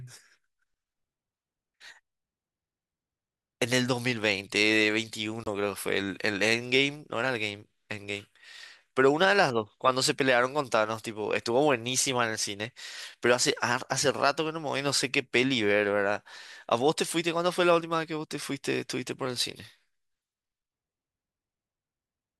en el 2020, de 21 creo que fue el, el Endgame, no era el Game, Endgame. Pero una de las dos, cuando se pelearon con Thanos, tipo, estuvo buenísima en el cine, pero hace, ha- hace rato que no me voy, no sé qué peli ver, ¿verdad? ¿A vos te fuiste? ¿Cuándo fue la última vez que vos te fuiste, estuviste por el cine?